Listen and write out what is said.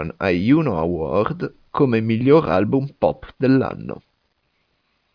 ai Juno Award come "miglior album pop dell'anno".